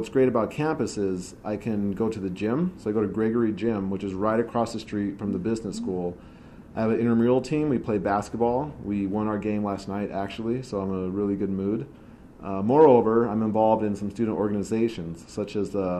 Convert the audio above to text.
what's great about campus is I can go to the gym. So I go to Gregory Gym, which is right across the street from the business school. I have an intramural team. We play basketball. We won our game last night, actually, so I'm in a really good mood. Uh, moreover, I'm involved in some student organizations, such as the